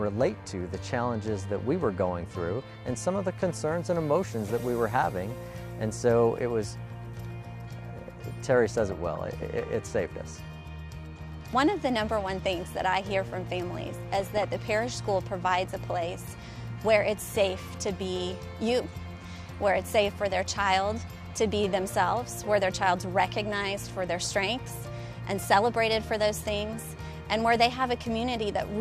relate to the challenges that we were going through and some of the concerns and emotions that we were having. And so it was, Terry says it well, it, it, saved us. One of the number one things that I hear from families is that the parish school provides a place where it's safe to be you, where it's safe for their child to be themselves, where their child's recognized for their strengths and celebrated for those things, and where they have a community that